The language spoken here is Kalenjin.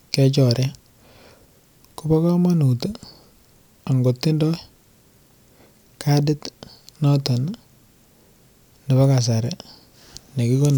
kechoren kobo kamanut ango tindoi kadit noton nebo kasari ne